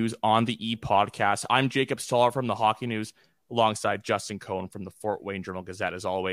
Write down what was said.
on the E podcast. I'm Jacob Stoller from the Hockey News alongside Justin Cohn from the Fort Wayne Journal Gazette, as always.